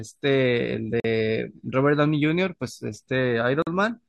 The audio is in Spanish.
este, el de Robert Downey Jr., pues este Iron Man,